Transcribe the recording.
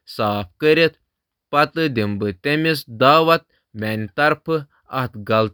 پتہٕ دِژ بہٕ أمِس لانچ